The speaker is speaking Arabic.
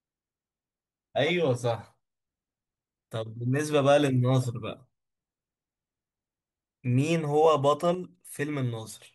ايوه صح طب بالنسبة بقى للناظر بقى مين هو بطل فيلم الناظر